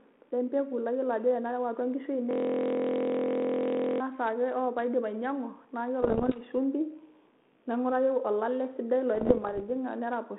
lempeku layiolo ajo tenareu atua nkishu ainei, kang'as ake ore paidip ainyang'u, naaki oloing'oni shimbi, naing'uraki olale sidai loidim atijing'a neraposho